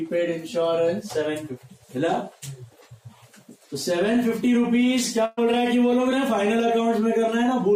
prepaid insurance seven fifty है तो seven fifty rupees क्या बोल रहा है कि वो लोग ना फाइनल अकाउंट में करना है ना भूल